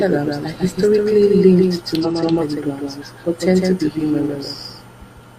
telegrams are historically linked to normal telegrams, but tend to be humorous.